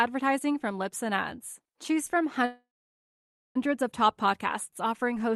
advertising from Libsyn Ads. Choose from hundreds of top podcasts offering host